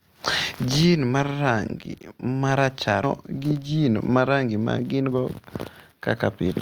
Jin mar rangi marachar gi jin mar rangi ma gin-go kaka pile.